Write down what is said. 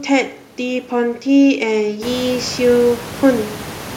Ted De Ponti and Yee Siew Pun